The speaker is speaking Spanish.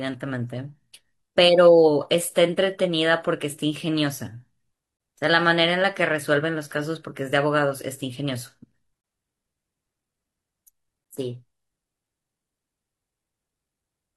evidentemente, pero está entretenida porque está ingeniosa. O sea, la manera en la que resuelven los casos porque es de abogados está ingenioso. Sí.